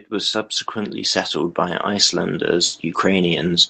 It was subsequently settled by Icelanders, Ukrainians and